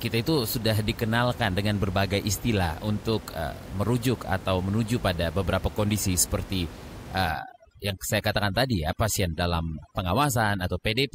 kita itu sudah dikenalkan dengan berbagai istilah untuk uh, merujuk atau menuju pada beberapa kondisi seperti uh, yang saya katakan tadi ya pasien dalam pengawasan atau PDP,